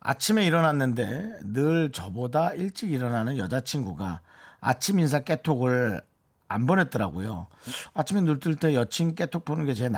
아침에 일어났는데 늘 저보다 일찍 일어나는 여자친구가 아침 인사 깨톡을 안 보냈더라고요. 아침에 눈 뜰 때 여친 깨톡 보는 게 제